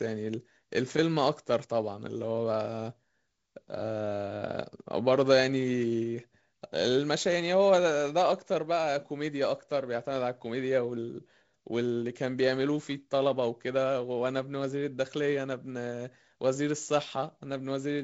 يعني ال- الفيلم اكتر طبعا اللي هو بقى آه، برضه يعني المشا يعني هو ده, ده اكتر بقى كوميديا اكتر بيعتمد على الكوميديا وال واللي كان بيعملوه فيه الطلبة وكده وانا ابن وزير الداخلية انا ابن وزير الصحة انا ابن وزير